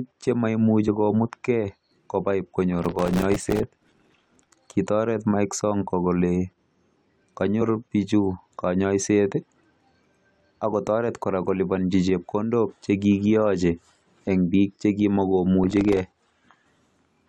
chememuchi komutkei